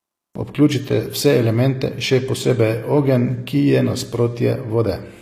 Vključite vse elemente, še posebej ogenj, ki je nasprotje vode.